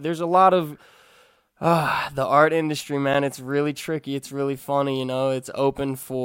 there's a lot of ah, the art industry, man, it's really tricky. It's really funny, you know. It's open